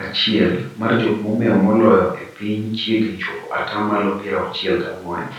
achiel mar jokma omeo moloyo e piny chiegni chopo atamalo piero auchiel gi ang'wen.